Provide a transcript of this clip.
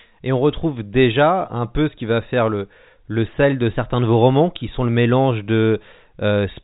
Et on retrouve déjà un peu ce qui va faire le, le sel de certains de vos romans, qui sont le mélange de euh,